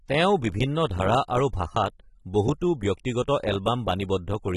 তেওঁ বিভিন্ন ধাৰা আৰু ভাষাত বহুতো ব্যক্তিগত এলবাম ৰেকৰ্ডিং